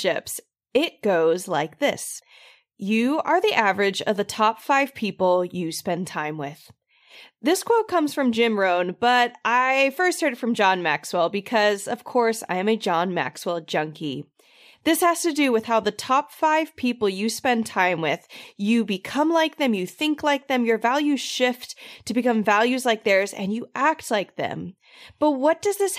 It goes like this. You are the average of the top five people you spend time with. This quote comes from Jim Rohn, but I first heard it from John Maxwell because, of course, I am a John Maxwell junkie. This has to do with how the top five people you spend time with, you become like them, you think like them, your values shift to become values like theirs, and you act like them. But what does this